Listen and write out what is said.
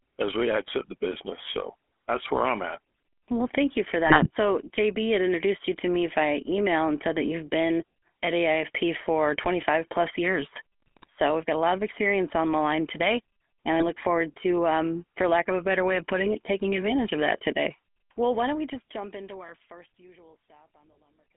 as we exit the business. So that's where I'm at. Well, thank you for that. So, JB had introduced you to me via email and said that you've been at AIFP for 25 plus years. So, we've got a lot of experience on the line today. And I look forward to, um, for lack of a better way of putting it, taking advantage of that today. Well, why don't we just jump into our first usual stop on the lumber